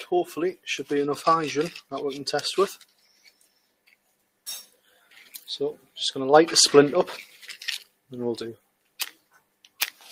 hopefully should be enough hydrogen that we can test with. So, just going to light the splint up, and we'll do.